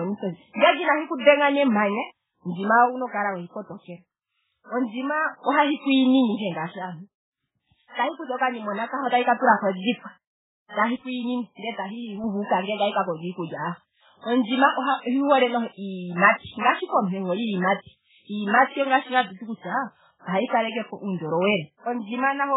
kumonitha otshiponga, ngenge inahi kudhenga nemanya, ondjima owuna oku kala wehi kotokela, ondjima ohahi kwiinine ike ngaashi aantu, tahi kutha okanimona kaho ndee tahi tula kodhikwa, tahi kwiinine nde tahihi hu huuka tahi ka konga iikulya yaho, ondjima oyi hole noho iiyimati ngaashi ike omuntu ehole iiyimati, iiyimati ongashi ngaa tutshi kutya. ohayi kalekepo uundjolowele, ondjima nayo